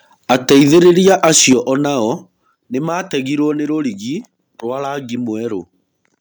Ateithĩrĩria acio onao nĩmategirwo nĩ rũrigi rwa rangi mwerũ.